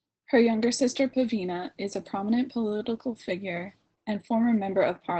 Her younger sister, Pavena, is a prominent political figure and former member of